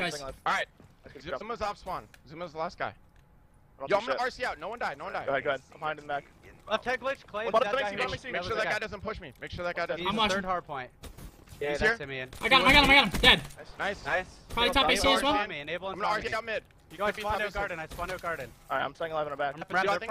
guys. Alright. Zuma's off spawn. Zuma's the last guy. Yo, I'm gonna RC out. No one died. no one died. Go ahead, go ahead. I'm behind in the back. Left head glitch, Clay. Make sure that guy doesn't push me. Make sure that guy doesn't. I'm on third hard point. Yeah, He's that's here. him, Ian. I got him, I got him, I got him. Dead. Nice. Nice. Probably top AC as well. Enable. I'm gonna RC out mid. You guys spawned out garden, I spawn out garden. Alright, I'm staying alive in the back. I'm wrapping, they're